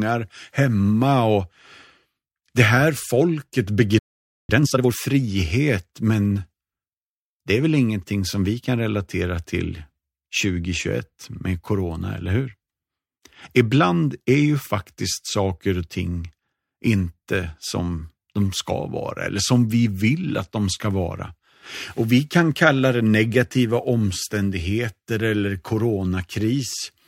hemma och det här folket begränsade vår frihet, men det är väl ingenting som vi kan relatera till 2021 med corona, eller hur? Ibland är ju faktiskt saker och ting inte som de ska vara eller som vi vill att de ska vara. Och Vi kan kalla det negativa omständigheter eller coronakris.